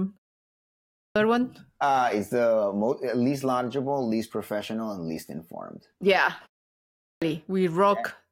other one? Uh, it's the most, least knowledgeable, least professional, and least informed. Yeah, totally. We rock